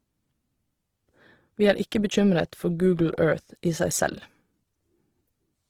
- Vi er ikke bekymret for Google Earth i seg selv.